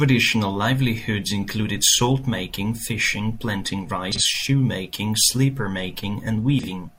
Traditional livelihoods included salt-making, fishing, planting rice, shoemaking, slipper-making and weaving.